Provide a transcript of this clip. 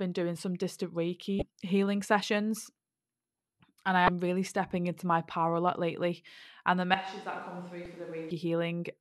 been doing some distant Reiki healing sessions. And I been really stepping into my power a lot lately. And the messages that come through for the Reiki healing